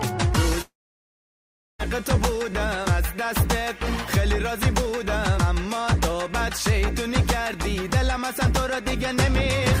عاشق تو بودم از دستت خیلی راضی بودم اما تو بد شیطونی کردی دلم اصلا تو را دیگه نمیخواد